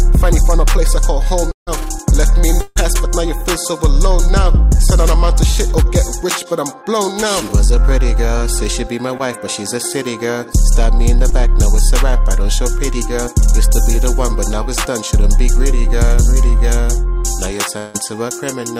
Finally found a place I call home now. Left me in the past, but now you feel so alone now to shit or get rich, but I'm blown now. She was a pretty girl, say she'd be my wife, but she's a city girl. Stab me in the back, now it's a rap, I don't show pity, girl. Used to be the one, but now it's done, shouldn't be greedy, girl, greedy, girl. Now you're turning to a criminal,